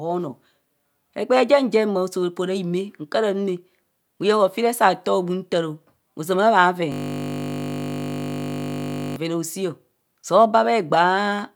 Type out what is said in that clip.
hoono egbee jen jen mo soo poora himee nkara maa bhiyo saa toor bhum taaro. ozama bhaveng bhoven aoshi ọ. soo baa bhe gbee